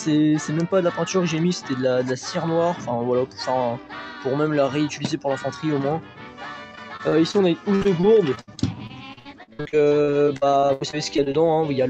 c'est même pas de la peinture que j'ai mis, c'était de la, cire noire, enfin voilà, pour, faire pour même la réutiliser pour l'infanterie au moins. ici on a une housse de gourde, donc bah, vous savez ce qu'il y a dedans, hein. il y a